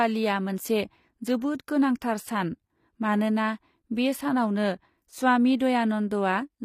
दिवालीआ मोनसे जोबोद गोनांथार सान, मानोना बे सानावनो स्वामी दयानन्दआ